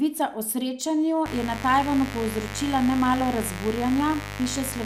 Novica o srečanju je na Tajvanu povzročila nemalo razburjenja, piše